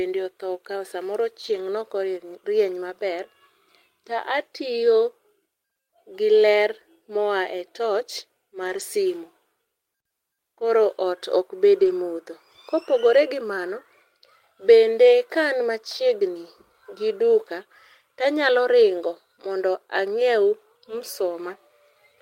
bende otho, samoro chieng neok orieny maber to atiyo gi ler moa e torch mar simu, koro ot ok bed e mudho. Kopogore gi mano, bende ka an machiegni gi duka be anyalo ringo ma anyiew msuma,